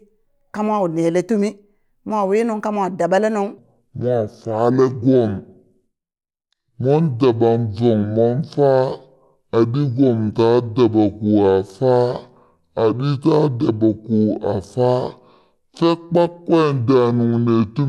kamo nele tumi mo wi nungka mo daɓale nung mo wi mo fale gom, mon daban vong mon fa, aɗi gom ta dabaka a fa aɗi ta dabako a fa fek kpakkwe da nung ne tumi